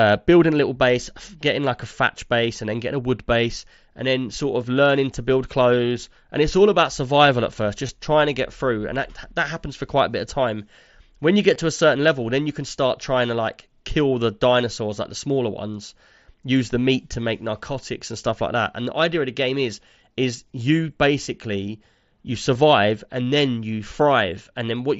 uh, building a little base, getting like a thatch base, and then getting a wood base, and then sort of learning to build clothes. And it's all about survival at first, just trying to get through. And that that happens for quite a bit of time. When you get to a certain level, then you can start trying to like kill the dinosaurs, like the smaller ones, use the meat to make narcotics and stuff like that. And the idea of the game is is you basically you survive and then you thrive and then what